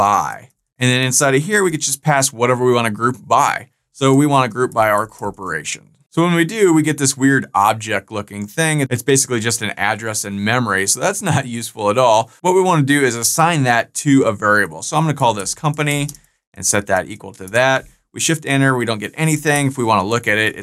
by. And then inside of here, we could just pass whatever we want to group by. So we want to group by our corporation. So when we do, we get this weird object looking thing. It's basically just an address in memory. So that's not useful at all. What we want to do is assign that to a variable. So I'm going to call this company and set that equal to that. We shift enter, we don't get anything. If we want to look at it,